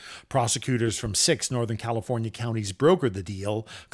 Prosecutors from six Northern California counties brokered the deal,